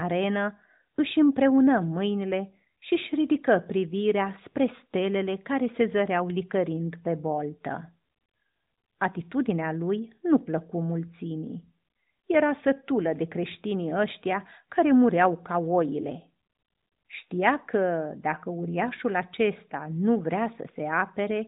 arenă, își împreună mâinile și își ridică privirea spre stelele care se zăreau licărind pe boltă. Atitudinea lui nu plăcu mulțimii. Era sătulă de creștinii ăștia care mureau ca oile. Știa că, dacă uriașul acesta nu vrea să se apere,